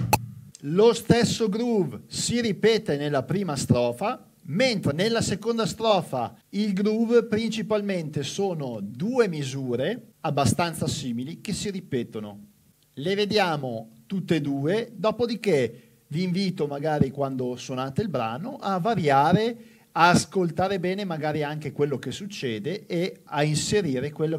stesso groove si ripete nella prima strofa, mentre nella seconda strofa il groove principalmente sono due misure abbastanza simili che si ripetono. Le vediamo tutte e due, dopodiché vi invito magari quando suonate il brano a variare a ascoltare bene magari anche quello che succede e a inserire quello